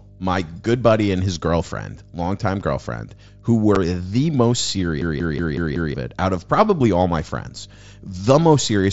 my good buddy and his girlfriend, longtime girlfriend, who were the most serious COVID out of probably all my friends. The most serious,